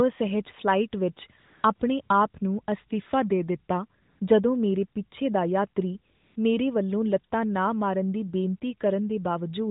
ਅਸਹਿਜ flight ਵਿੱਚ ਆਪਣੇ ਆਪ ਨੂੰ ਅਸਤੀਫਾ ਦੇ ਦਿੱਤਾ ਜਦੋਂ ਮੇਰੇ ਪਿੱਛੇ ਦਾ ਯਾਤਰੀ ਮੇਰੇ ਵੱਲੋਂ ਲੱਤਾ ਨਾ ਮਾਰਨ ਦੀ ਬੇਨਤੀ ਕਰਨ ਦੇ ਬਾਵਜੂਦ